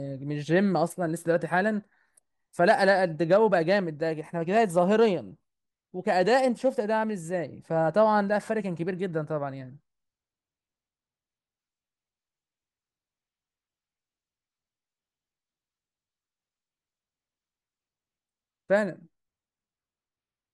من الجيم اصلا لسه دلوقتي حالا فلا لا الجو بقى جامد ده احنا كده ظاهريا وكأداء انت شفت أداء عامل ازاي فطبعا ده فرق كان كبير جدا طبعا يعني فعلا